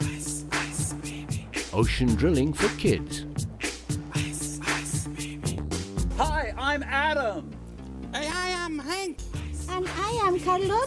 ice, ice, ocean drilling for kids. Ice, Hi, I'm Adam. Hey, I am Hank. And I am Carlota.